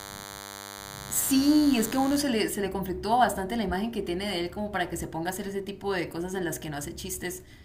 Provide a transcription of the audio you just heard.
Sí, es que a uno se le, se le conflictúa bastante la imagen que tiene de él como para que se ponga a hacer ese tipo de cosas en las que no hace chistes